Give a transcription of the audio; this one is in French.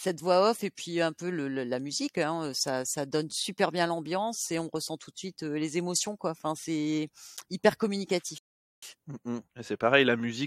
cette voix off et puis un peu la musique, hein, ça donne super bien l'ambiance et on ressent tout de suite, les émotions quoi. Enfin c'est hyper communicatif. Mmh, mmh. c'est pareil, la musique